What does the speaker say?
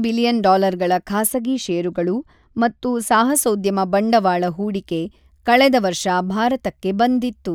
Billion ಡಾಲರ್ಗಳ ಖಾಸಗಿ ಷೇರುಗಳು ಮತ್ತು ಸಾಹಸೋದ್ಯಮ ಬಂಡವಾಳ ಹೂಡಿಕೆ ಕಳೆದ ವರ್ಷ ಭಾರತಕ್ಕೆ ಬಂದಿತ್ತು.